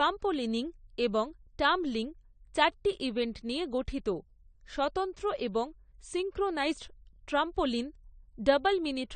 trampolining এবং tumbling চারটি event নিয়ে গঠিত, স্বতন্ত্র এবং সিঙ্ক্রোনাইজড ট্রামপোলিন, ডাবল মিনি